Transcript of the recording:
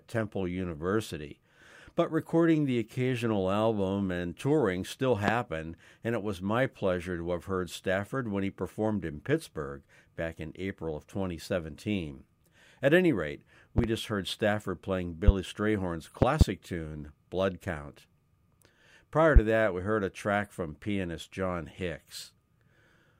Temple University. But recording the occasional album and touring still happen, and it was my pleasure to have heard Stafford when he performed in Pittsburgh back in April of 2017. At any rate, we just heard Stafford playing Billy Strayhorn's classic tune, Blood Count. Prior to that, we heard a track from pianist John Hicks.